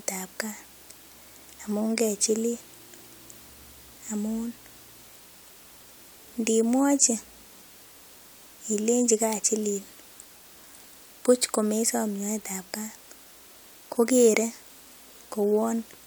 nyoetab kaat amun ndimwochi ilenji kachilil buch komesom nyoetab Kat kokere kouon